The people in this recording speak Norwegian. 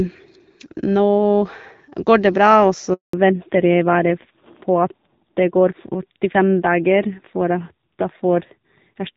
nå går det bra, og så venter jeg bare f på at det går førtifem dager, for at jeg får